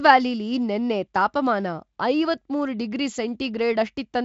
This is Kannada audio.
ವ್ಯಾಲಿಲಿ ನೆನ್ನೆ ತಾಪಮಾನ ೫೩ ಡಿಗ್ರಿ ಸೆಂಟಿಗ್ರೇಡಷ್ಟಿತ್ತಂತೆ,